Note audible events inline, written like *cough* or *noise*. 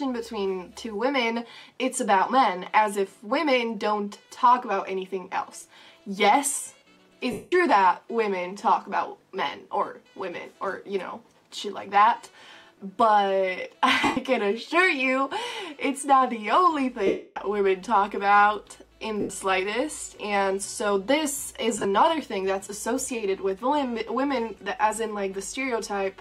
between two women, it's about men, as if women don't talk about anything else. Yes, it's true that women talk about men or women or, you know, shit like that, but *laughs* I can assure you it's not the only thing that women talk about in slightest. And so this is another thing that's associated with women, as in like the stereotype